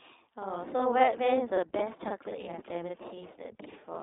oh so where where is the best chocolate you have ever tasted before